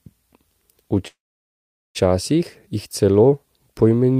Včasih jih celo poimenujemo.